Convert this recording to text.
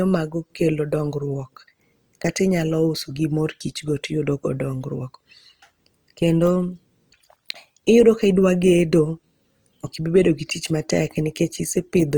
mago kelo dongruok. Kata inyalo usogi, mor kichgo tiyudo go dongruok. Kendo, iyudo kidwa gedo, ok ibobedo gi tich matek nikech isepidho